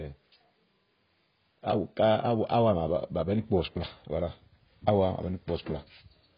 nááwù ká, áwa màa bèé ni kpo bɔ̀sìkplà áwa màa bèé ni kpo bɔ̀sìkplà,